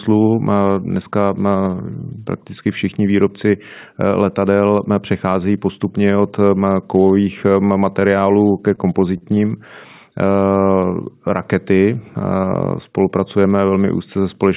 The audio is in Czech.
průmyslu. Dneska prakticky všichni výrobci letadel přechází postupně od kovových materiálů ke kompozitním. Eh, rakety. Eh, spolupracujeme velmi úzce se